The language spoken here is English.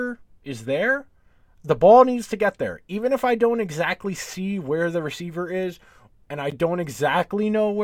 is there, the ball needs to get there. Even if I don't exactly see where the receiver is and I don't exactly know where